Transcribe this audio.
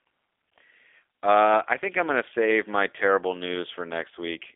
Uh, I think I'm gonna save my terrible news for next week